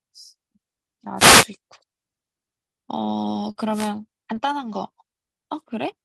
아직도 있고. 어, 그러면 간단한 거. 아, 그래?